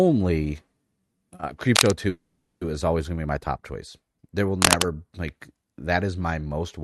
only, uh, Creepshow 2 is always going to be my top choice. There will never, like, that is my most